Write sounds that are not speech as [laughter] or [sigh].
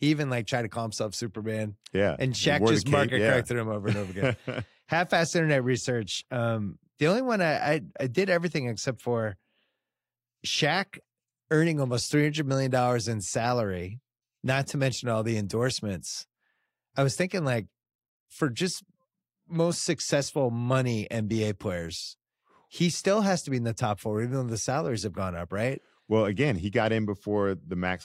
he even like tried to call himself Superman. Yeah, and Shaq just market yeah. corrected him over and over again. [laughs] Half-assed internet research. Um, the only one I, I I did everything except for Shaq earning almost $300 million in salary, not to mention all the endorsements. I was thinking, like, for just most successful money NBA players, he still has to be in the top four, even though the salaries have gone up, right? Well, again, he got in before the max